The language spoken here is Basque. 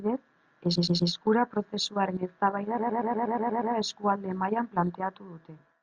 Eskura prozesuaren eztabaida eskualde mailan planteatu dute.